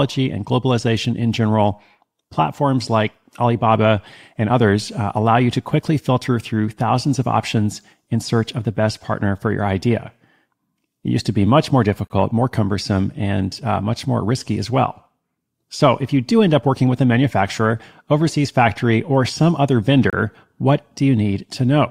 and globalization in general, platforms like Alibaba and others uh, allow you to quickly filter through thousands of options in search of the best partner for your idea. It used to be much more difficult, more cumbersome, and uh, much more risky as well. So, if you do end up working with a manufacturer, overseas factory, or some other vendor, what do you need to know?